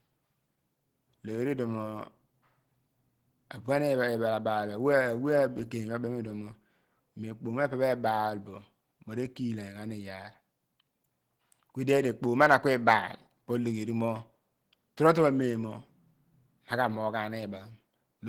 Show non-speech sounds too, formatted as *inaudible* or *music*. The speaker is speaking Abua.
*hesitation* legheri iduon nwo abuen iphe phalabal pho ewe abekeeny obem iduon mo ekpam me epe ebal bo mo re kila any ghan iyaar ku edighi yar di ekpom mo ana ku ibaal po legheri mo torotoro amen mo na ka amoghaani iibaghani